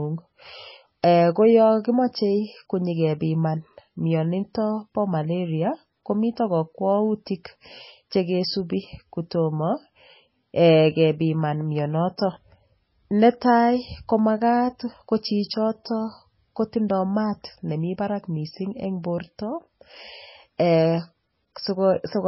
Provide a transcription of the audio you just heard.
Ko yo kimoche konyekepiman mionito bo malaria, komito kakwautik che kesupi kotomo kepiman mionoto, netai ko makat ko chichoto kotindoi maat nemi barak mising eng borta um